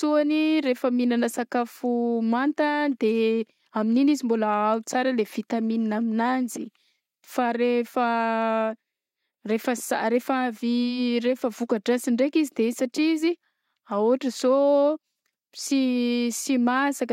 vokatsoagny reefa mihignana sakafo manta de amign'iny izy mbola ao tsara le vitamine aminanjy fa rehefa rehefa sa- rehefa avy rehefa vokadrasigny ndraiky izy de satria izy aôtra zao sy sy masaka